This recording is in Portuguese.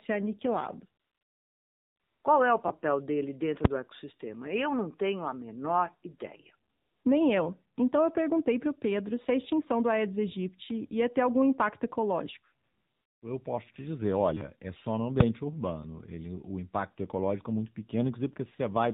ser aniquilado. Qual é o papel dele dentro do ecossistema? Eu não tenho a menor ideia. Nem eu. Então eu perguntei para o Pedro se a extinção do Aedes aegypti ia ter algum impacto ecológico. Eu posso te dizer, olha, é só no ambiente urbano. Ele, o impacto ecológico é muito pequeno, inclusive porque se você vai